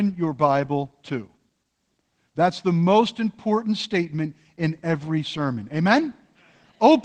your Bible too." That's the most important statement in every sermon. Amen? Open